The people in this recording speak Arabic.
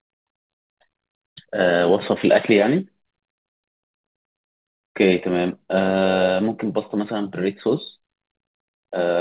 آه، وصفة في الأكل يعني اوكي تمام آه ممكن باستا مثلا بالريد صوص